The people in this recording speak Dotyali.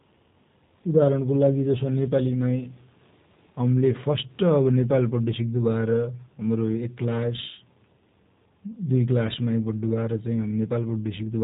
। उदाहरणको लागि जसो नेपालीमाइ हमले फस्ट नेपाली पड्डु सिक्दुव्यार हमरो एक क्लास, दुई क्लास पड्डुव्यार चाही हम नेपाली पड्डु सिक्दुव्यार